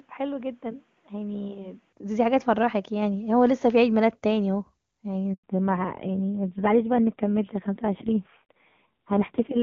حلو جدا يعني دي, دي حاجه تفرحك يعني هو لسه في عيد ميلاد تاني اهو يعني انت مع يعني ما تزعليش بقى انك كملت 25 هنحتفل